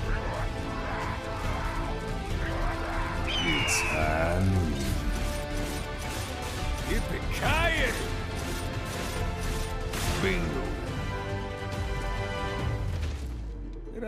It's Halloween. Yippee-ki-yay! Bingo. Did